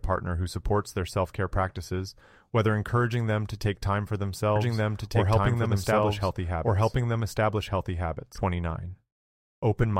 partner who supports their self care practices, whether encouraging them to take time for themselves or helping them establish healthy habits. 29. Open